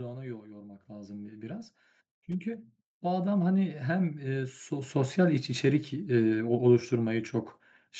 yo- yormak lazım bi- biraz. Çünkü o adam hani hem e, so- sosyal iç içerik e, o- oluşturmayı çok